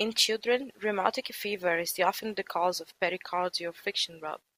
In children, rheumatic fever is often the cause of pericardial friction rub.